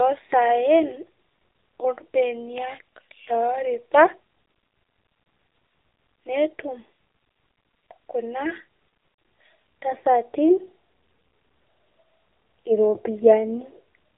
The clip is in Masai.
saen orbeniak loripa, netum kuna tasatin iropiyiani.